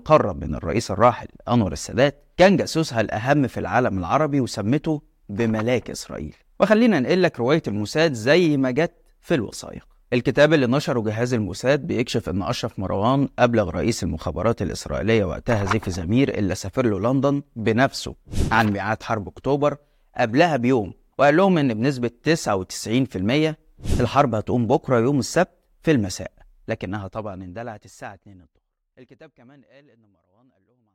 والمقرب من الرئيس الراحل أنور السادات كان جاسوسها الأهم في العالم العربي وسمته بملاك إسرائيل وخلينا نقل لك رواية الموساد زي ما جت في الوثائق الكتاب اللي نشره جهاز الموساد بيكشف ان اشرف مروان ابلغ رئيس المخابرات الاسرائيليه وقتها زيف زمير اللي سافر له لندن بنفسه عن ميعاد حرب اكتوبر قبلها بيوم وقال لهم ان بنسبه 99% الحرب هتقوم بكره يوم السبت في المساء لكنها طبعا اندلعت الساعه 2 الظهر الكتاب كمان قال إن مروان قال لهم